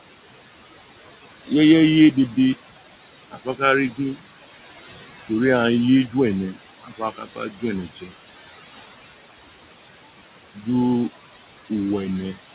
ireye eye dede a fe ka rr gin to ri aghaan ye ju ene a fe ka ju ene je di uwa ene